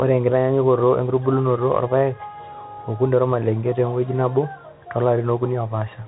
Ore enkitanyanyukoto na enkitubulunoto orpaek, okunde wormalenge tengweji nabo tolarin okuni opaasha.